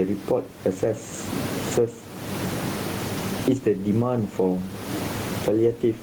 report assess is the demand for palliative